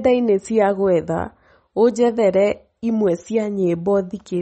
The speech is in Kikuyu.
nendaini cĩa gũetha unjethereĩmwe cĩa nyĩmbo